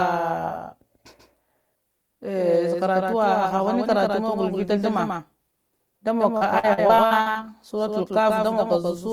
əe-əe sa karatuwa, haha wuni karatu mo gwa vita ghluma da mogo ka əe ya ghnga suratul kafi, da mogo ka